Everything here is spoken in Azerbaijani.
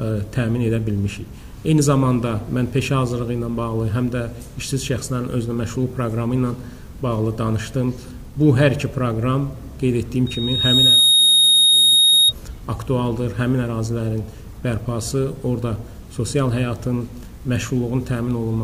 təmin edə bilmişik. Eyni zamanda mən peşə hazırlığı ilə bağlı, həm də işsiz şəxslərin özünə məşğulluq proqramı ilə bağlı danışdım. Bu hər iki proqram qeyd etdiyim kimi həmin ərazilərdə də olduqca aktualdır. Həmin ərazilərin bərpası, orada sosial həyatın məşğulluğun təmin olunması